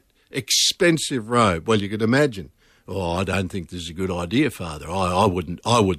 expensive robe. Well, you can imagine. Oh, I don't think this is a good idea, Father. I, I wouldn't. I